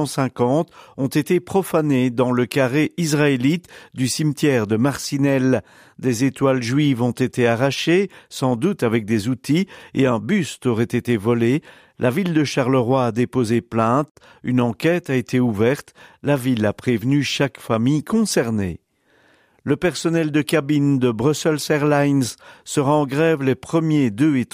250 ont été profanées dans le carré israélite du cimetière de Marcinelle. Des étoiles juives ont été arrachées, sans doute avec des outils, et un buste aurait été volé. La ville de Charleroi a déposé plainte, une enquête a été ouverte, la ville a prévenu chaque famille concernée. Le personnel de cabine de Brussels Airlines sera en grève les 1er, 2 et